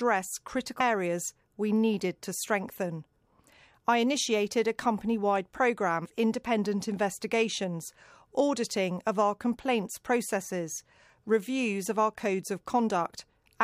address critical areas we needed to strengthen. I initiated a company wide programme of independent investigations, auditing of our complaints processes, reviews of our codes of conduct,